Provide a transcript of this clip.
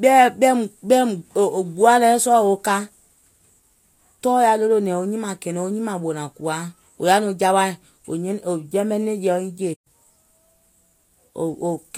ɓɛ̀iŋ wò gbuwà lɛ sɔɔ̀ woo ka. Tɔɔ yaà ɗolònɛ̀ŋ wo nyìmààŋ kɛ̀ɛ̀nɛuŋ wo nyimààŋ ɓòò nàŋ kùwaùŋ, wo yaȧ nɔŋ jawaì wò yɛmɛ̀ nɛ̀ŋjeɛ̀ woiŋ jè.